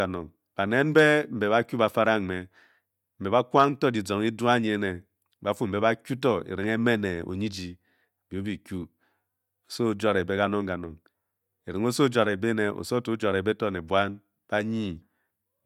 kanong baned mbe ba a kyu ba faram mme. ba kwang to kizong edu andi ene. ba fu mbe ba kyu to erenghe mme ne onye jyi bu mu kyu. oso o-juare be ne buam banyi